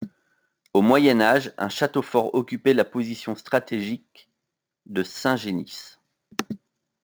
Au Moyen Âge, un château fort occupait la position stratégique de Saint-Genis.